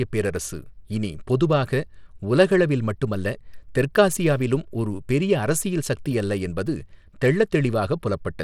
பேரரசு இனி பொதுவாக உலகளவில் மட்டுமல்ல தெற்காசியாவிலும் ஒரு பெரிய அரசியல் சக்தியல்ல என்பது தெள்ளத் தெளிவாகப் புலப்பட்டது.